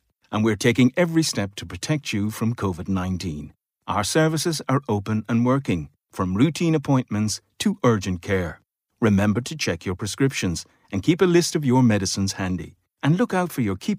and we're taking every step to protect you from COVID 19. Our services are open and working, from routine appointments to urgent care. Remember to check your prescriptions and keep a list of your medicines handy. And look out for your Keeping